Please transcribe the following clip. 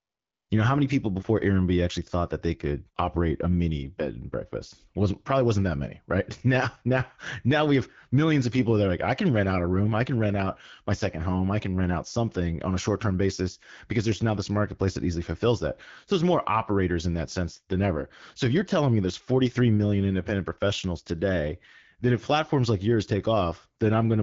You know, how many people before Airbnb actually thought that they could operate a mini bed and breakfast? Wasn't probably wasn't that many, right? Now, now, now we have millions of people that are like, I can rent out a room, I can rent out my second home, I can rent out something on a short term basis because there's now this marketplace that easily fulfills that. So there's more operators in that sense than ever. So if you're telling me there's 43 million independent professionals today that if platforms like yours take off, then I'm going to